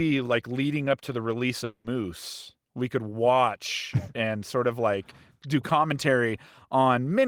like leading up to the release Moose, we could watch and sort of like do commentary on many